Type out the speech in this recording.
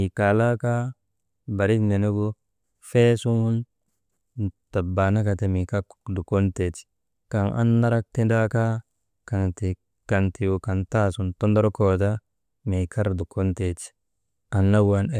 kaalaa kaa barik nenegu feesuŋun tabaanaka ta mii kaa kok dukontee ti, kaŋ an narak tindaa kaa «hesitation» kaŋ tik kan tasun tondorkoka ta mii kar dukon teeti, annagu an